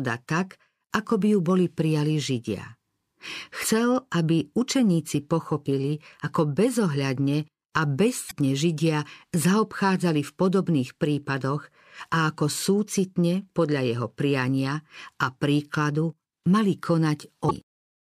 tak, ako by ju boli prijali Židia. Chcel, aby učeníci pochopili, ako bezohľadne a bezcitne Židia zaobchádzali v podobných prípadoch a ako súcitne podľa jeho priania a príkladu mali konať oni.